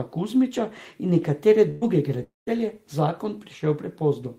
Kuzmiča in nekatere druge graditelje zakon prišel prepozno.